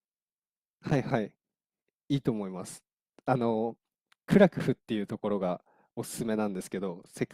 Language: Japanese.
はいはい。いいと思います。あの、クラクフっていうところがおすすめなんですけど、世